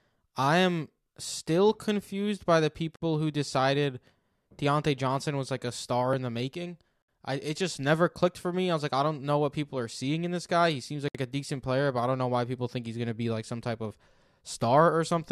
I am still confused by the people who decided Diontae Johnson was like a star in the making. I it just never clicked for me. I was like, I don't know what people are seeing in this guy. He seems like a decent player, but I don't know why people think he's gonna be like some type of star or something.